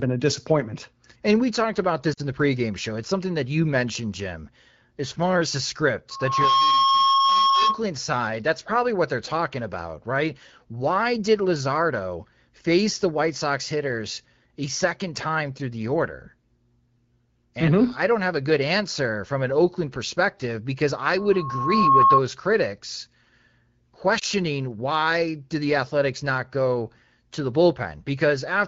been a disappointment. And we talked about this in the pregame show. It's something that you mentioned, Jim. As far as the script that you're alluding to, on the Oakland side, that's probably what they're talking about, right? Why did Luzardo Face the White Sox hitters a second time through the order. And mm-hmm. I don't have a good answer from an Oakland perspective because I would agree with those critics questioning why did the Athletics not go to the bullpen? Because after